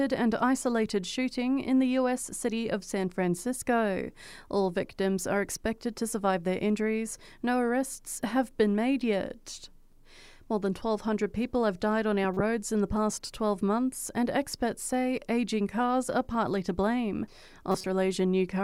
and isolated shooting in the U.S. city of San Francisco. All victims are expected to survive their injuries. No arrests have been made yet. More than 1,200 people have died on our roads in the past 12 months, and experts say aging cars are partly to blame. Australasian New Car